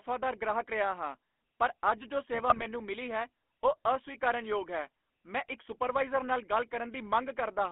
ਵਫ਼ਾਦਾਰ ਗ੍ਰਾਹਕ ਰਿਹਾ ਹਾਂ, ਪਰ ਅੱਜ ਜੋ ਸੇਵਾ ਮੈਨੂੰ ਮਿਲੀ ਹੈ, ਉਹ ਅਸਵੀਕਾਰਨਯੋਗ ਹੈ। ਮੈਂ ਇੱਕ ਸੁਪਰਵਾਈਜ਼ਰ ਨਾਲ ਗੱਲ ਕਰਨ ਦੀ ਮੰਗ ਕਰਦਾ